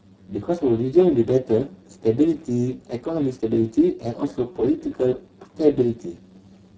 because our region will better stability economic stability and also political stability